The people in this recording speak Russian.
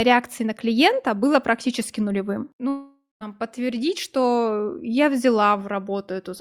реакции на клиента было практически нулевым. Ну, там подтвердить, что я взяла в работу эту